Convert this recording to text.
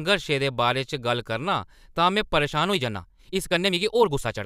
संघर्शें दे बारे च गल्ल करनां तां में परेशान होई जन्नां। इस कन्नै मिगी होर गुस्सा चढ़दा